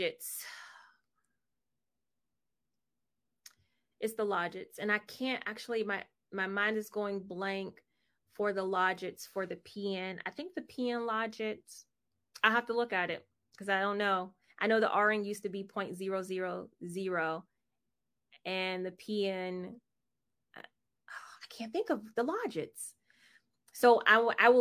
logits. It's the logits. And I can't actually my my mind is going blank for the logits for the PN. I think the PN logits, I have to look at it because I don't know. I know the RN used to be 0.000 and the PN. Uh, I can't think of the logits. So I, w- I will